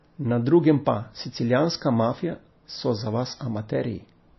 Na drugem pa: 'Sicilijanska mafija so za vas amaterji'.